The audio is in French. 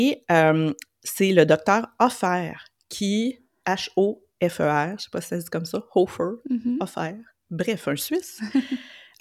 Et euh, c'est le docteur Hoffer qui, H-O-F-E-R, je sais pas si ça se dit comme ça, Hofer, mm bref, un Suisse,